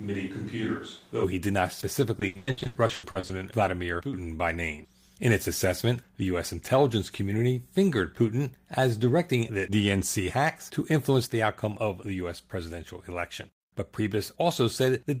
Committee computers, though he did not specifically mention Russian President Vladimir Putin by name. In its assessment, the U.S. intelligence community fingered Putin as directing the DNC hacks to influence the outcome of the U.S. presidential election. But Priebus also said the